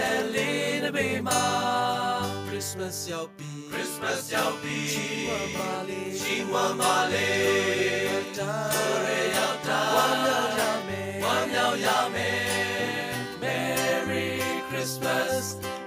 gwelyn y bema Christmas yau bi Christmas yau bi Chinwamale Chinwamale Tore yau ta Wanyao yame Wanyao yame Merry Christmas